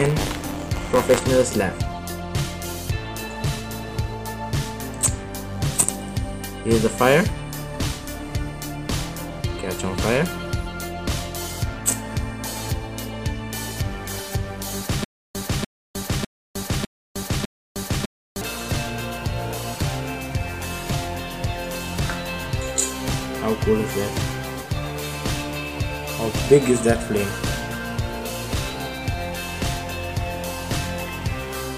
in professional lab Here's the fire. Catch on fire. How cool is that? How big is that flame?